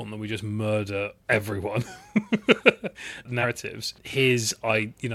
that we just murder everyone narratives his i you